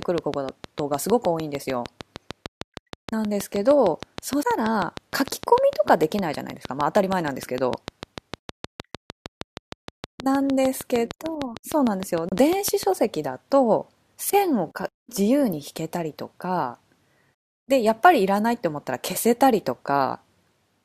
くることがすごく多いんですよ。なんですけど、そたら書き込みとかできないじゃないですか。まあ当たり前なんですけど。なんですけど、そうなんですよ。でも電子書籍だと線をか自由に引けたりとか、で、やっぱりいらないって思ったら消せたりとか、